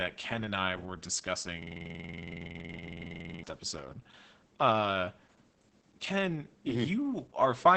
that Ken and I were discussing episode. Uh, Ken, mm-hmm. you are finding